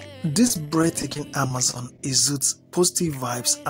This breathtaking Amazon exudes positive vibes